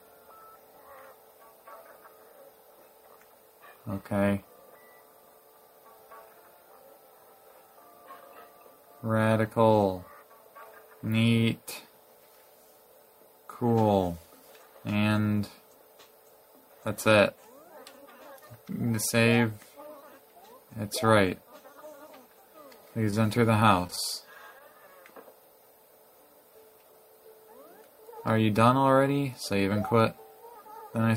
Okay. Radical. Neat. Cool. And that's it. save. That's right. Please enter the house. Are you done already? Save and quit. Then I